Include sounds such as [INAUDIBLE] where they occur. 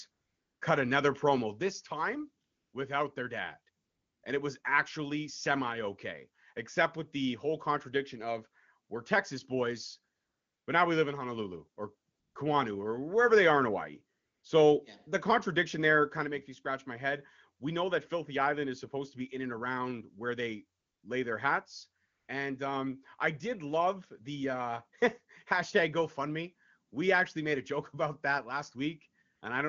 cut another promo. This time without their dad. And it was actually semi okay, except with the whole contradiction of we're Texas boys, but now we live in Honolulu or Kauai or wherever they are in Hawaii. So yeah. the contradiction there kind of makes me scratch my head. We know that Filthy Island is supposed to be in and around where they lay their hats. And um, I did love the uh, [LAUGHS] hashtag GoFundMe. We actually made a joke [LAUGHS] about that last week. And I